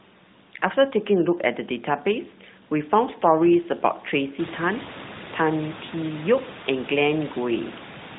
after taking a look at the database we found stories about Tracey Tan Tan Tee Yoke and Glen Goei